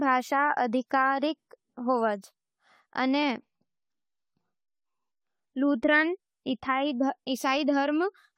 भाषा आधिकारिक होवे, अने लूथरन ईसाई धर्म